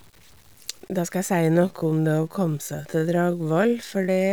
Da skal jeg si noe om det å komme seg til Dragvoll, for det